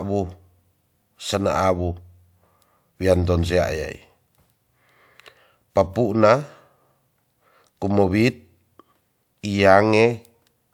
sena awu wian tonsea ayai papuna kumowit iyange